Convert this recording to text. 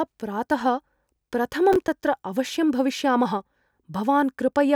प्रातः प्रथमं तत्र अवश्यं भविष्यामः, भवान् कृपया